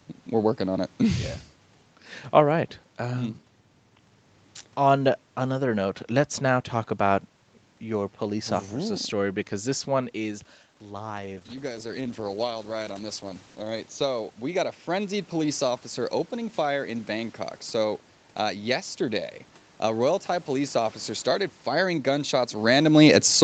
We're working on it. yeah. All right. Um, mm. On another note, let's now talk about your police officer story because this one is live. You guys are in for a wild ride on this one. All right. So we got a frenzied police officer opening fire in Bangkok. So uh, yesterday, a Royal Thai police officer started firing gunshots randomly at Soy